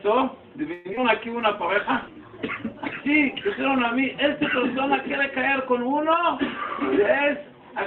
pasó, vinieron aquí una pareja, así, dijeron a mí, esta persona quiere caer con uno, es